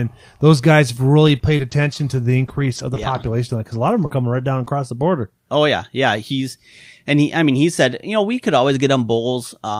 and those guys have really paid attention to the increase of the yeah. population because a lot of them are coming right down across the border. Oh yeah, yeah. He's and he. I mean, he said, you know, we could always get on bulls.